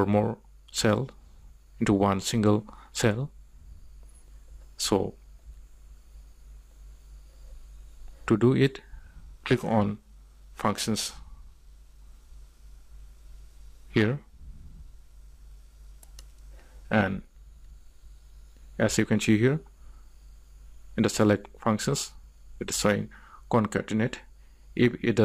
more cell into one single cell so to do it click on functions here and as you can see here in the select functions it is showing concatenate if it